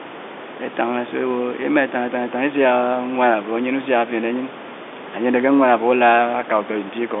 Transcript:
étàng ésuk ébò émà táng, itáng, itáng, ésuk ésiàk nwàan àfò áyiñ, usiák fién ayiñ ányè dè kè nwán àfò ulàd áká utó itiè ikó